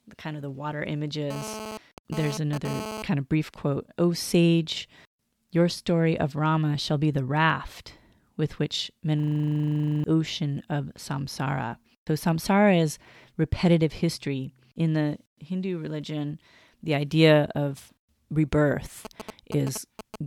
kind of the water images there's another kind of brief quote o sage your story of rama shall be the raft with which men ocean of samsara so samsara is repetitive history in the hindu religion the idea of rebirth is